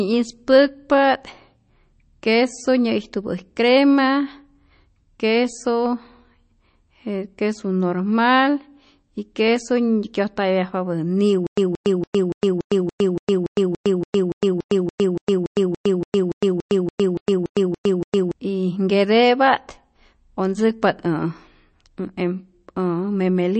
ispäkpa't kesu nyä'ijtupä crema, keso keso normal y keso nyi kyojtayajpapä' niwi, y nkete'pa't o ntzäkpa't ä ä äj memelita